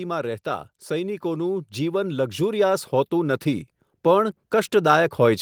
રહેતા, સૈનિકોનું જીવનલકઝુરિયાસ હોતું નથી, પણ કષ્ટદાયક હોય